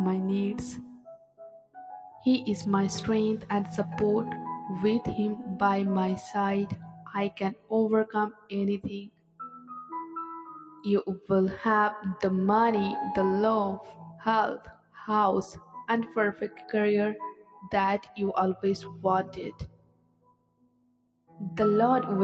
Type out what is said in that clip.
my needs. He is my strength and support. With Him by my side, I can overcome anything. You will have the money, the love, health, house, and perfect career that you always wanted. The Lord will